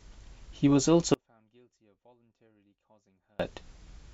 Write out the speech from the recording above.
he was also hurt